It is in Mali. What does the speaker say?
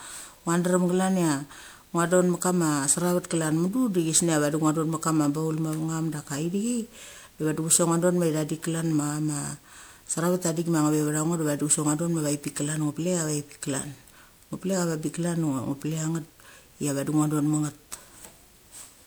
ngua drem klan ia ngo don met kama seravet klan mudu da chesngia vadi ngo don met kama baul mavangum daka ithik, da vedi a sik ngo don ma ithang dik klan ma ma seravet ta dik ma nga veva ngo de vedi chusek ngo don ma vek pik klan ngo pelek a vek pik klan. Ngo pelek avaikpik kalan ngo pelek cha nget chia vadi ngo don met nget.